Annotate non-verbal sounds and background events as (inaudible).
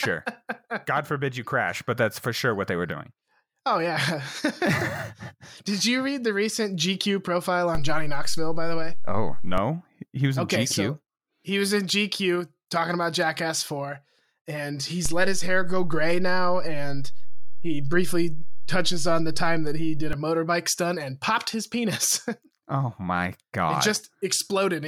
sure. God forbid you crash, but that's for sure what they were doing. Oh, yeah. (laughs) did you read the recent GQ profile on Johnny Knoxville, by the way? Oh, no. He was in okay, GQ. So he was in GQ talking about Jackass 4, and he's let his hair go gray now, and he briefly touches on the time that he did a motorbike stunt and popped his penis. Oh my god! It just exploded, and